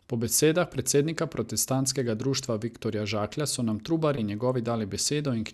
Po besedah predsednika protestantskega društva Viktorja Žaklja so nam Trubar in njegovi dali besedo in